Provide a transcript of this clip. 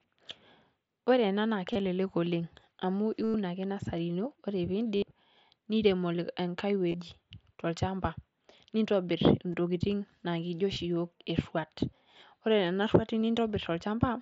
Ore ena naake elelek amu iun ake nasari ino, ore piindip nirem enkae wueji tolchamba nintobir intokitin naa kijo oshi iyiok eruat. Ore nena ruati nintobir tolchamba